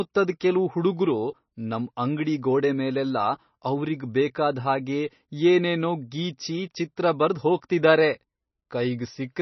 ಕೆಲ್ವು ಹುಡುಗ್ರು ನಮ್ ಅಂಗ್ಡಿ ಗೋಡೆ ಮೇಲೆಲ್ಲ ಅವ್ರಿಗ್ ಬೇಕಾದ್ ಹಾಗೆ ಏನೇನೋ ಗೀಚಿ, ಚಿತ್ರ ಬರ್ದ್ ಹೋಗ್ತಿದಾರೆ, ಕೈಗ್ ಸಿಕ್ರೆ